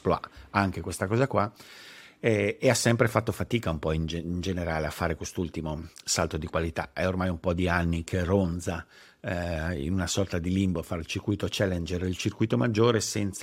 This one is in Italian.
exploit anche questa cosa qua. E, e ha sempre fatto fatica un po' in, ge- in generale a fare quest'ultimo salto di qualità. È ormai un po' di anni che ronza eh, in una sorta di limbo fra il circuito challenger e il circuito maggiore senza